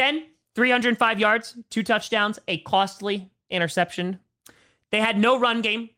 Ben, 305 yards, two touchdowns, a costly interception. They had no run game